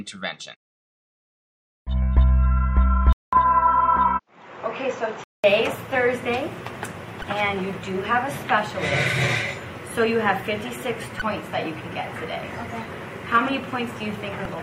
intervention. Okay, so today's Thursday, and you do have a specialist. So you have 56 points that you can get today. Okay. How many points do you think would reasonable